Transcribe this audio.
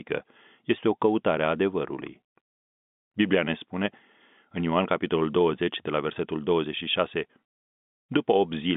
este o căutare a adevărului. Biblia ne spune, în Ioan capitolul 20, de la versetul 26, după opt zile,